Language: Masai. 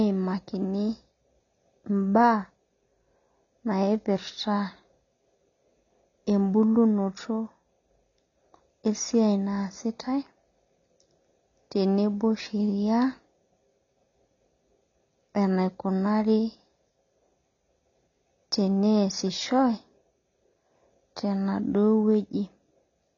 neimakini imbaa naipirta ebulunoto esiai naasitae tenebo Sheria enaikunari teneasishoi tenaduo wueji.